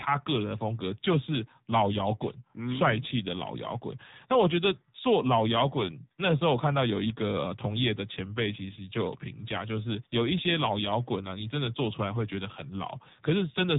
他个人的风格，就是老摇滚，帅气的老摇滚。那我觉得做老摇滚，那时候我看到有一个同业的前辈，其实就有评价，就是有一些老摇滚呢，你真的做出来会觉得很老。可是真的